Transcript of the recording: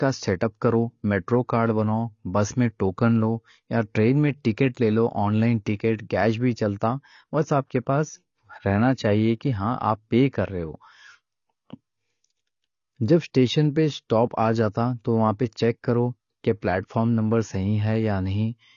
کا سیٹ اَپ کرو، میٹرو کارڈ بناؤ، بس میں ٹوکن لو یا ٹرین میں ٹکٹ لے لو۔ آن لائن ٹکٹ، کیش بھی چلتا، بس آپ کے پاس رہنا چاہیے کہ ہاں آپ پی کر رہے ہو۔ جب اسٹیشن پہ سٹاپ آ جاتا تو وہاں پہ چیک کرو کہ پلیٹ فارم نمبر صحیح ہے یا نہیں،